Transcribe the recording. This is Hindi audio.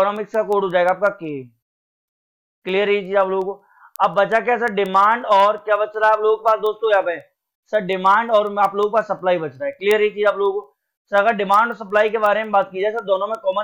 इकोनॉमिक्स का कोड हो जाएगा आपका के क्लियर है जी आप लोगों को अब बचा क्या सर डिमांड और क्या बच रहा है आप लोगों के पास दोस्तों यहाँ पे सर डिमांड और आप लोगों का सप्लाई बच रहा है क्लियर है चीज आप लोगों को सर अगर डिमांड और सप्लाई के बारे में बात की जाए सर दोनों में कॉमन